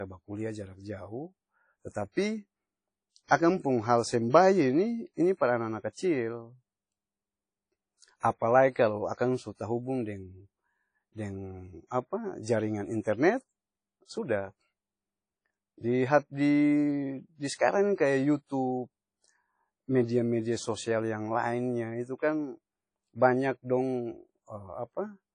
baku lia jarak jauh tetapi, akang pung hal seng bae ini, ini par ana-ana kacil, apalae kalo akang su tahubung deng, deng apa? Jaringan internet, sudah di hap di di-s'karang ni kaya yutup, media-media sosial yang laeng nya itu kan, banyak dong